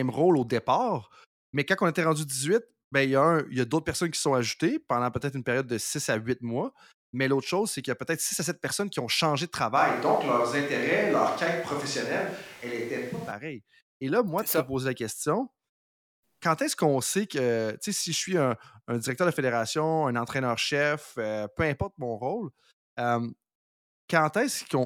rôle au départ, mais quand on était rendu 18, ben, il y a, d'autres personnes qui sont ajoutées pendant peut-être une période de 6 à 8 mois. Mais l'autre chose, c'est que peut-être si c'est cette personnes qui ont changé de travail. Donc, leurs intérêts, leur quête professionnelle, elle n'était pas pareille. Et là, moi, tu te poses la question, quand est-ce qu'on sait que, tu sais, si je suis un, directeur de fédération, un entraîneur-chef, euh, peu importe mon rôle, euh, quand est-ce